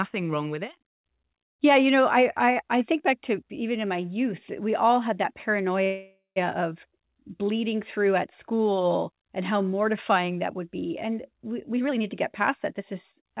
nothing wrong with it. Yeah, you know, I, I, I think back to even in my youth, we all had that paranoia of bleeding through at school and how mortifying that would be. And we, we really need to get past that. This is